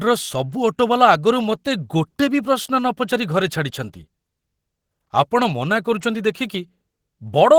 ସବୁ ଅଟୋ ବାଲା ଆଗରୁ ମତେ ଗୋଟେ ବି ପ୍ରଶ୍ନ ନପଚାରି ଘରେ ଛାଡ଼ିଚନ୍ତି, ଆପଣ ମନା କରୁଚନ୍ତି ଦେଖିକି ବଡ଼